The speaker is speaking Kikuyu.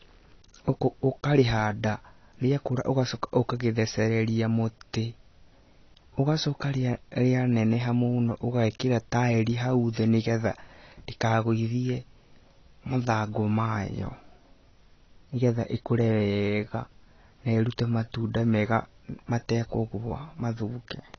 ũkarĩhanda, rĩakũra ũgacoka ũgarĩthecereria mũtĩ, ũgacoka rĩa neneha mũno ũgakĩra taĩri hau thĩ, nĩgetha ndĩkagũithie mathangũ mayo, nĩgetha ĩkũre wega na ĩrute matunda mega matekũgwa mathũke.